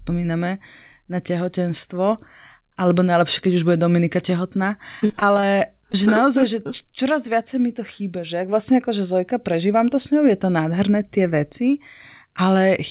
pospomíname na tehotenstvo, alebo najlepšie, keď už bude Dominika tehotná, ale že naozaj, že čoraz viacej mi to chýba, že ak vlastne ako, že Zojka prežívam to s ňou, je to nádherné tie veci, ale